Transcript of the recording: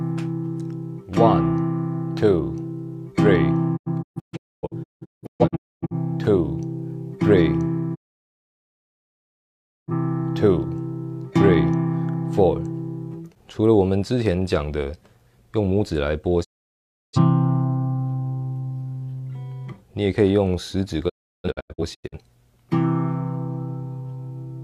One, two, three, four. One, two, three, two, three, four. 除了我们之前讲的用拇指来拨你也可以用食指跟中指来拨弦。